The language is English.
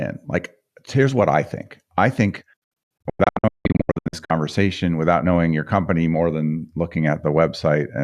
in? Like here's what I think. I think without knowing you more than this conversation, without knowing your company more than looking at the website